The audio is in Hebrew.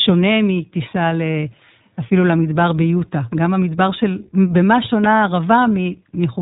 שונה מטיסה ל... אפילו למדבר ביוטה. גם המדבר של... במה שונה הערבה מחופשה